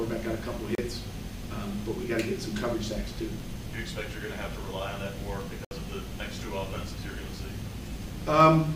quarterback got a couple hits. Um, but we got to get some coverage sacks too. Do you expect you're going to have to rely on that more because of the next two offenses you're going to see? Um,